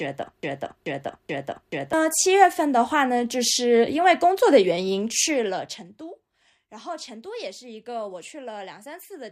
觉呢，七月份的话呢，就是因为工作的原因去了成都，然后成都也是一个我去了两三次的